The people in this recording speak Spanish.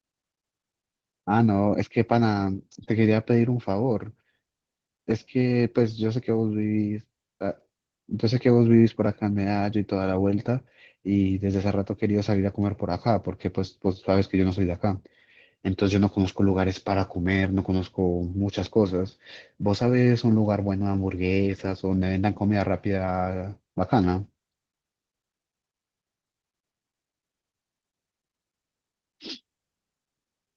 Ah, no, es que pana, te quería pedir un favor. Es que, pues, yo sé que vos vivís, ah, yo sé que vos vivís por acá en Medallo y toda la vuelta, y desde hace rato he querido salir a comer por acá, porque, pues, vos sabes que yo no soy de acá. Entonces yo no conozco lugares para comer, no conozco muchas cosas. ¿Vos sabés un lugar bueno de hamburguesas o donde vendan comida rápida bacana?